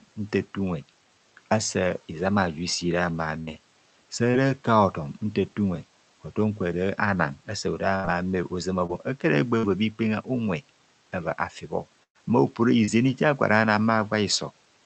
nta te unwe izam aju isi ra amame nta te unwe sara ka hotom nta te unwe hotom akwo asa hora amame ozama ka ra va bhikpegha unwe afibho ma opora izeni ja gwo ana bhagwa hiso